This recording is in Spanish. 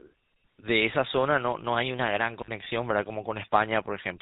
de esa zona no, no hay una gran conexión, ¿verdad? Como con España, por ejemplo.